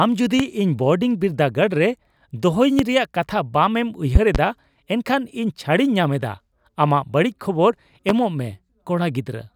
ᱟᱢ ᱡᱩᱫᱤ ᱤᱧ ᱵᱳᱨᱰᱤᱝ ᱵᱤᱨᱫᱟᱹᱜᱟᱲ ᱨᱮ ᱫᱚᱦᱚᱭᱤᱧ ᱨᱮᱭᱟᱜ ᱠᱟᱛᱷᱟ ᱵᱟᱝᱼᱮᱢ ᱩᱭᱦᱟᱹᱨ ᱮᱫᱟ, ᱮᱱᱠᱷᱟᱱ ᱤᱧ ᱪᱷᱟᱹᱲᱤᱧ ᱧᱟᱢ ᱮᱫᱟ ᱾ ᱟᱢᱟᱜ ᱵᱟᱹᱲᱤᱡ ᱠᱷᱚᱵᱚᱨ ᱚᱢᱚᱜ ᱢᱮ ᱾ (ᱠᱚᱲᱟ ᱜᱤᱫᱽᱨᱟᱹ)